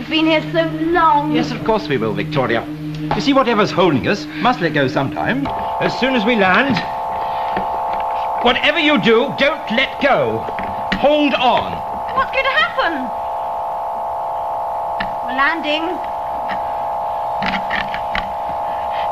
been here so long. Yes, of course we will, Victoria. You see, whatever's holding us must let go sometime. As soon as we land, whatever you do, don't let go. Hold on. What's going to happen? We're landing.